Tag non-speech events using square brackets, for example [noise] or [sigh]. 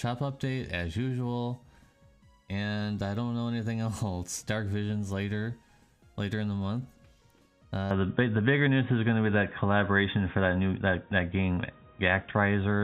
shop update as usual. And I don't know anything [laughs] else. Dark Visions later, later in the month. Uh, the the bigger news is going to be that collaboration for that new that that game Actraiser